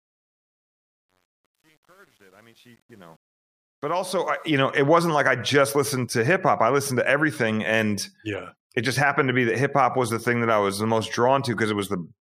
the baseline of what it was. But she encouraged it. I mean, she you know, but also you know, it wasn't like I just listened to hip hop. I listened to everything, and yeah, it just happened to be that hip hop was the thing that I was the most drawn to because it was the